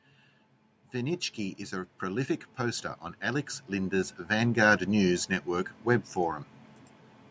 Winnicki is a prolific poster on Alex Linder's Vanguard News Network web forum.